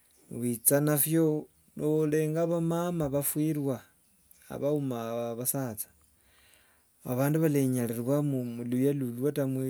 wicha nabyo nolinga bhamama bhafiwa bhauma bhasacha, abandu balanyaririwa mu- muluya lulwo ata